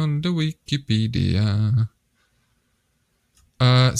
on the Wikipedia. Uh,